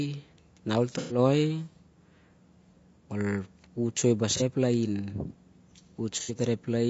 nah ol toloi ol vut soi basa ep lahin